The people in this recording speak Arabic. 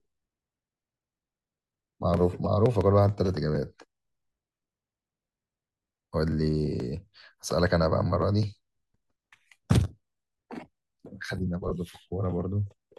معروف معروفة كل واحد تلات اجابات قول لي اسألك انا بقى المرة دي خلينا برضو في الكورة برضو